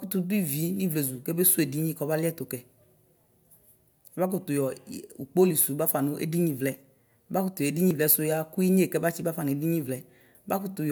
dʋ ivi nʋ ivlezʋ kebesʋwʋ edini kɔba liɛtukɛ abakʋtʋ yɔ ʋkpɔli sʋ yɔ bafa nʋ edinivlɛ ɛbakʋtʋ yɛ